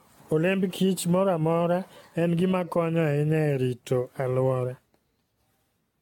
Olemb kich moro amora en gima konyo ahinya e rito alwora.